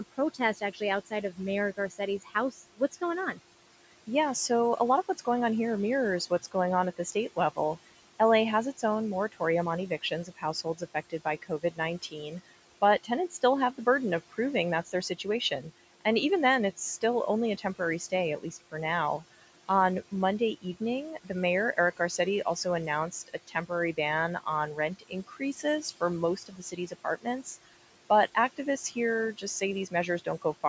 protest actually outside of Mayor Garcetti's house. What's going on? Yeah, so a lot of what's going on here mirrors what's going on at the state level. LA has its own moratorium on evictions of households affected by COVID 19, but tenants still have the burden of proving that's their situation. And even then, it's still only a temporary stay, at least for now. On Monday evening, the mayor, Eric Garcetti, also announced a temporary ban on rent increases for most of the city's apartments. But activists here just say these measures don't go far